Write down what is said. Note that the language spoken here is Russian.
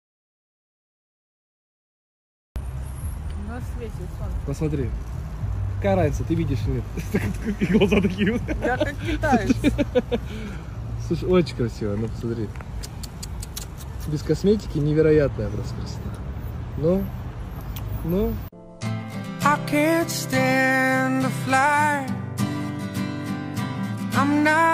Она светит, солнце. Посмотри. Какая разница, ты видишь или нет? Глаза такие. Я как китаец. Слушай, очень красиво, ну посмотри без косметики невероятная просто красота. Но, но... I can't stand the flight. I'm not